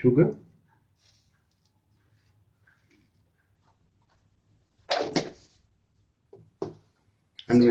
sugar and